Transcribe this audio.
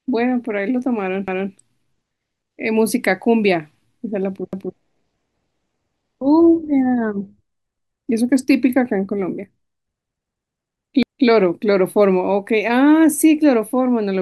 Bueno, por ahí lo tomaron. Eh, música, cumbia. Esa la puse. Cumbia. Y eso que es típica acá en Colombia. Cloro, cloroformo. Ok. Ah, sí, cloroformo. No lo